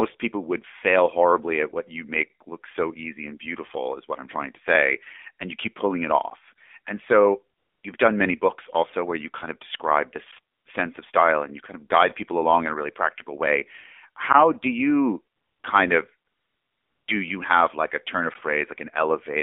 people would fail horribly at what you make look so easy and beautiful is what I'm trying to say, and you keep pulling it off. And so you've done many books also where you kind of describe this sense of style and you kind of guide people along in a really practical way. How do you kind of do you have like a turn of phrase, like an elevator